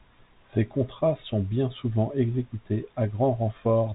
Ses contrats sont bien souvent exécutés à grands renforts